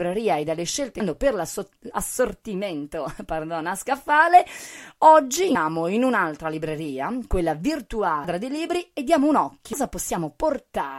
libreria e dalle scelte facendo per l'assortimento pardon, a scaffale, oggi entriamo in un'altra libreria, quella virtuale Ladra dei Libri, e diamo un occhio cosa possiamo portare